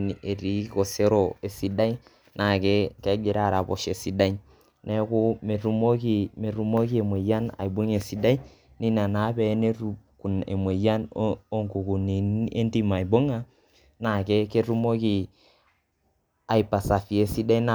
etii osero esidai, naa kera posho esidai. Neeku metumoki emoyian aibung'a esidai, na enetum emoyian onkukunini aibung'a, na ketumoki ai persevere esidai na